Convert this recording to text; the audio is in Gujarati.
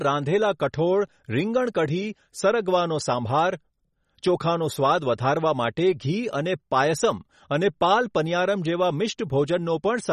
રાંધેલા કઠોળ, રીંગણ કાઢી, સરગવાનો સંભાર, ચોખાનો સ્વાદ વધારવા માટે ઘી અને પાયસમ અને પાલ પનીયારમ જેવા મિષ્ટ ભોજનનો પણ